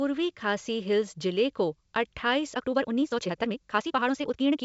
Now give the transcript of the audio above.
पूर्वी खासी हिल्स जिले को अठाईस अक्टूबर उन्नीस सौ छिहत्तर में खासी पहाड़ों से उत्कीर्ण किया